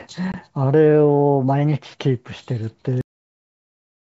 あれを毎日キープしてるって